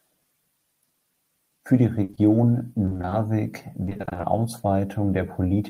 Für die Region Nunavik wird eine Ausweitung der politischen